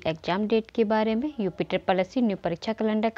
exam date के बारे में यूपी ट्रिपल एस न्यू परीक्षा कैलेंडर